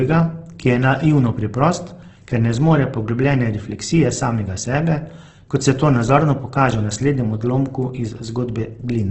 ki je naivno preprost, ker ne zmore poglobljene refleksije samega sebe, kot se to nazorno pokaže v naslednjem odlomku iz zgodbe Glina.